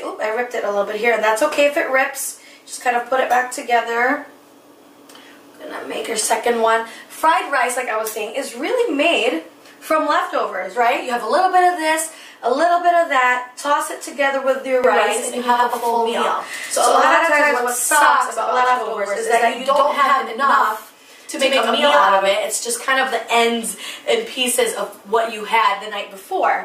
Oop, I ripped it a little bit here. And that's okay if it rips. Just kind of put it back together. I'm going to make our second one. Fried rice, like I was saying, is really made from leftovers, right? You have a little bit of this, a little bit of that, toss it together with your rice, and you have a full meal. So a lot of times what sucks about leftovers is that you don't have enough to make a meal out of it. It's just kind of the ends and pieces of what you had the night before